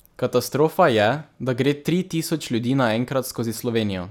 Katastrofa je, da gre tri tisoč ljudi naenkrat skozi Slovenijo.